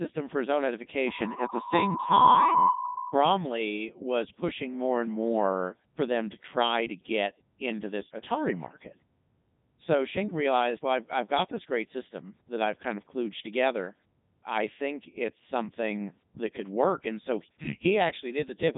system for his own edification at the same time Bromley was pushing more and more for them to try to get into this Atari market. So Schenk realized, well, I've, I've got this great system that I've kind of kludged together. I think it's something that could work. And so he actually did the typical